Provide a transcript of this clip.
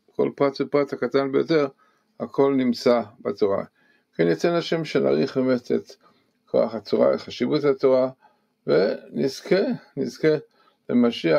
כל פרט ופרט הקטן ביותר, הכל נמצא בתורה. כן, יתן השם שנעריך באמת את כוח התורה, את חשיבות התורה, ונזכה, נזכה למשיח